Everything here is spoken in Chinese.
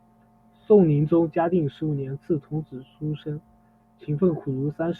宋宁宗嘉定十五年赐童子出身，勤奋苦读三